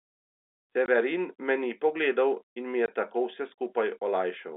Severin me ni pogledal in mi je tako vse skupaj olajšal.